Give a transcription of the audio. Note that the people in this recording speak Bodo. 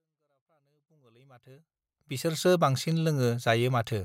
गोराफ्रानो बुङोलै माथो बिसोरसो बांसिन लोङो जायो माथो